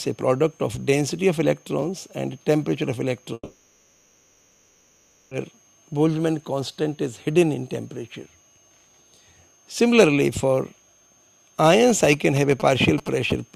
a product of density of electrons and temperature of electrons where Boltzmann constant is hidden in temperature. Similarly, for ions I can have a partial pressure